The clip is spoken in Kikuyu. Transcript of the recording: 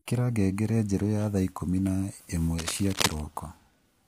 ikira ngengere njeru ya thaa ikumi na imwe cia kiroko